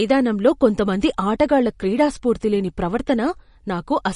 మైదానంలో కొంతమంది ఆటగాళ్ళ క్రీడాస్పూర్తి లేని ప్రవర్తన నాకు